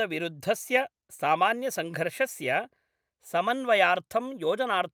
सामान्यसङ्घर्षस्य समन्वयार्थं योजनार्थं